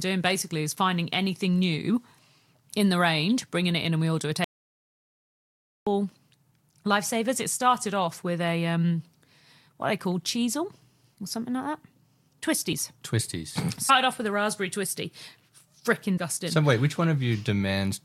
doing basically is finding anything new in the range, bringing it in, and we all do a taste all lifesavers. It started off with a um, what they call Cheezel or something like that. Twisties. Twisties. Started off with a raspberry twisty. Freaking disgusting. So wait, which one of you demands